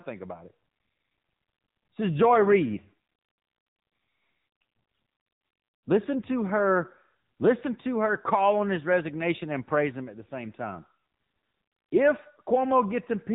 to think about it. This is Joy Reid. Listen to her. Listen to her call on his resignation and praise him at the same time. If Cuomo gets